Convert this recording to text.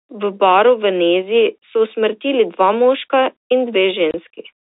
V baru v Nezi so usmrtili dva moška in dve ženski.